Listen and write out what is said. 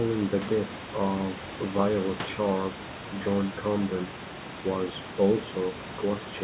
Following the death of Violet Sharp, John Condon was also questioned